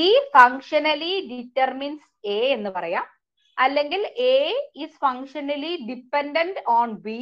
ഫങ്ഷനലി determines A എന്ന് പറയാം അല്ലെങ്കിൽ A is functionally dependent on B